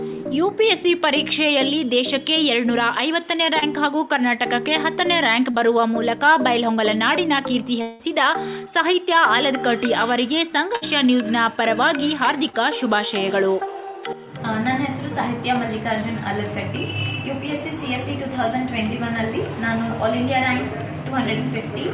UPSC ಪರೀಕ್ಷೆಯಲ್ಲಿ ದೇಶಕ್ಕೆ ಎರಡುನೂರ ಐವತ್ತನೇ ರ್ಯಾಂಕ್ ಹಾಗೂ ಕರ್ನಾಟಕಕ್ಕೆ ಹತ್ತನೇ ರ್ಯಾಂಕ್ ಬರುವ ಮೂಲಕ ಬೈಲ್ಹೊಂಗಲ ನಾಡಿನ ಕೀರ್ತಿ ಹೆಚ್ಚಿಸಿದ ಸಾಹಿತ್ಯ ಆಲದ್ ಅವರಿಗೆ ಸಂಘರ್ಷ ನ್ಯೂಸ್ನ ಪರವಾಗಿ ಹಾರ್ದಿಕ ಶುಭಾಶಯಗಳು ನನ್ನ ಹೆಸರು Sahitya Mallikarjun Alad U P S C C S C two thousand twenty ಒನ್ನಲ್ಲಿ ನಾನು all India rank two hundred and fifty